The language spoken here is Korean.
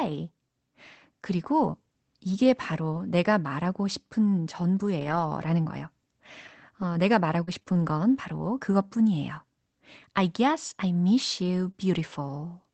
say. 그리고 이게 바로 내가 말하고 싶은 전부예요. 라는 거예요. 어, 내가 말하고 싶은 건 바로 그것뿐이에요. I guess I miss you beautiful.